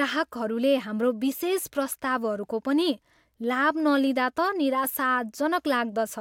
ग्राहकहरूले हाम्रो विशेष प्रस्तावहरूको पनि लाभ नलिँदा त निराशाजनक लाग्दछ।